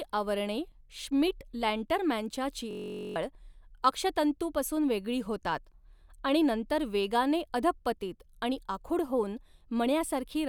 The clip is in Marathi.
आवरणे श्मिट लँटरमॅनच्या चिरेजवळ अक्षतंतुपासून वेगळी होतात आणि नंतर वेगाने अधहपतित आणि आखूड होऊन मण्यासारखी